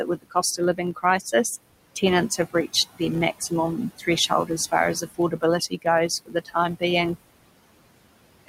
that with the cost of living crisis, tenants have reached their maximum threshold as far as affordability goes for the time being.